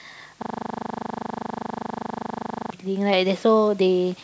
sibling like that's so they